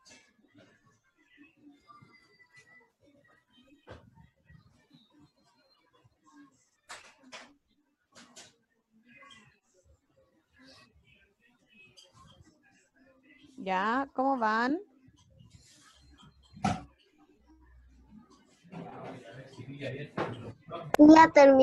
¿Ya? ¿Cómo van? Ya